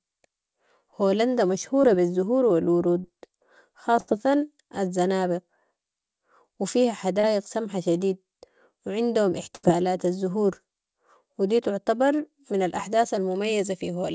هولندا مشهورة بالزهور و الورود، خاصة الزنابق و فيها حدايق سمحة شديد و عندهم احتفالات الزهور و دي تعتبر من ال احداث المميزة في